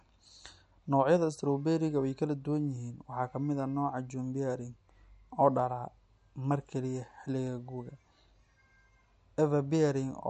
Noocyada stowberiga way kala duwan yihiin. Waxaa ka mid ah nooca June-bearing oo dhala mar keliya xilliga gu’ga, Everbearing